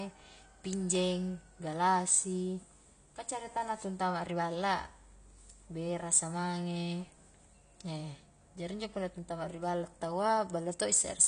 pinjeng, galasi, ka caritana tu antama ri balla, berasa mange, jari injo punna tuntama ri balla tau a, ballo to i se're-se're